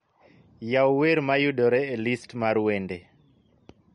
yaw wer ma yudore e list mar wende